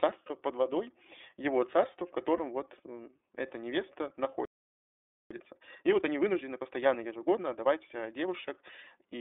царство под водой, его царство, в котором вот эта невеста находится. И вот они вынуждены постоянно, ежегодно отдавать а, девушек и